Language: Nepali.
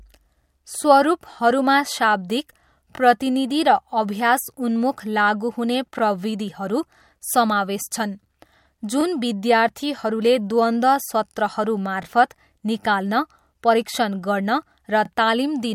स्वरूपहरूमा शाब्दिक, प्रतिनिधि र अभ्यास उन्मुख लागु हुने प्रविधिहरू समावेश छन् जुन विद्यार्थीहरूले द्वन्द्व सत्रहरू मार्फत् निकाल्न, परीक्षण गर्न र तालिम